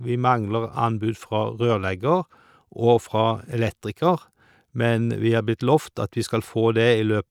Vi mangler anbud fra rørlegger og fra elektriker, men vi er blitt lovet at vi skal få det i løp